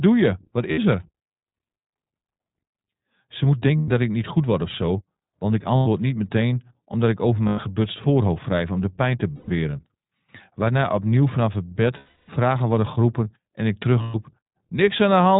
doe je? Wat is er? Ze moet denken dat ik niet goed word of zo, want ik antwoord niet meteen omdat ik over mijn gebutst voorhoofd wrijf om de pijn te bezweren. Waarna opnieuw vanaf het bed vragen worden geroepen en ik terugroep: Niks aan de